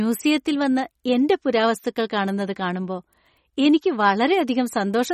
മ്യൂസിയത്തിൽ വന്ന് എന്‍റെ പുരാവസ്തുക്കൾ കാണുന്നത് കാണുമ്പോ എനിക്കത് വളരെയധികം സന്തോഷം